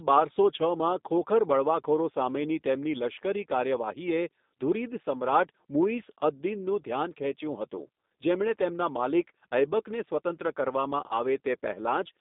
બારસો છમાં ખોખર બળવાખોરો સામેની તેમની લશ્કરી કાર્યવાહીએ ઘુરીદ સમ્રાટ મુઈઝ અદ દીનનું ધ્યાન ખેંચ્યું હતું, જેમણે તેમના માલિક ઐબકને સ્વતંત્ર કરવામાં આવે તે પહેલાં જ